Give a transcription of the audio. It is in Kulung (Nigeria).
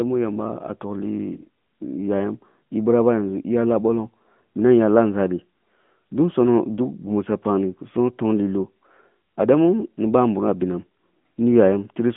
ma tuklini yayam eh bīraba yamʒu eh ya lah bolong minam ya leh nʒali duk sonoh duk gimiswa pakni kusu na tong liloh. Adamu nini babirim ah benam ni yayam